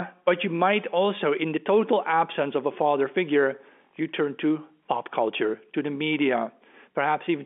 but you might also, in the total absence of a father figure, you turn to pop culture, to the media, perhaps even